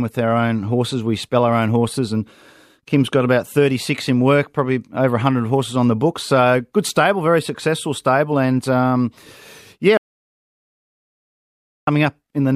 with our own horses. We spell our own horses, and Kim's got about 36 in work, probably over 100 horses on the books. So good stable, very successful stable. And um, yeah, coming up in the